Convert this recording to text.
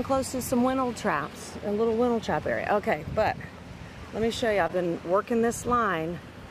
close to some wentletraps, a little wentletrap area. Okay, but let me show you. I've been working this line